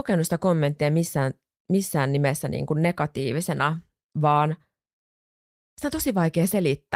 kokenut sitä kommenttia missään, missään nimessä niin kuin negatiivisena, vaan sitä on tosi vaikea selittää,